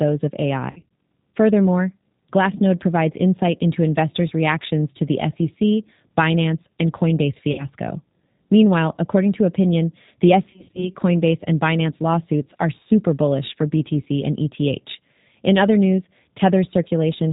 those of AI. Furthermore, Glassnode provides insight into investors' reactions to the SEC, Binance, and Coinbase fiasco. Meanwhile, according to Opinion, the SEC, Coinbase, and Binance lawsuits are super bullish for BTC and ETH. In other news, Tether's circulation